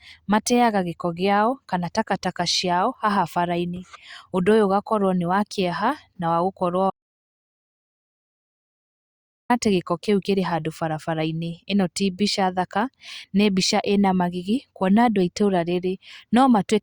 mateaga gĩko kĩao kana takataka ciao haha barabara-inĩ, ũndũ ũyũ ũgakorwo nĩ wa kĩeha na wagũkorwo wa atĩ gĩko kĩu kĩrĩ handũ barabara-inĩ, ĩno ti mbica thaka nĩ mbica ĩĩna magigi kuona andũ a itũũra rĩrĩ, nomatuĩke